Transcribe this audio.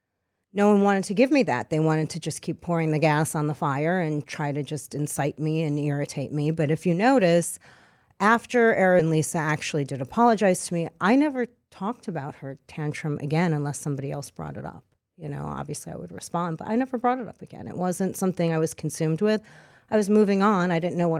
no one wanted to give me that they wanted to just keep pouring the gas on the fire and try to just incite me and irritate me but if you notice after arizona when lisa actually did apologize to me i never talked about her tantrum again unless somebody else brought it up you know obviously i would respond but i never brought it up again it wasn't something i was consumed with I was moving on. I didn't know what